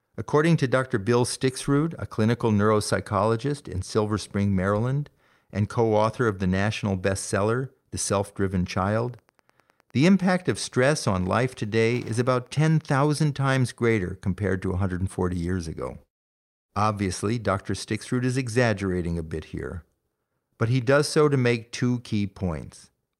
According to Dr. Bill Stixrud, a clinical neuropsychologist in Silver Spring, Maryland, and co author of the national bestseller, The Self Driven Child, the impact of stress on life today is about 10,000 times greater compared to 140 years ago. Obviously, Dr. Stixrud is exaggerating a bit here, but he does so to make two key points.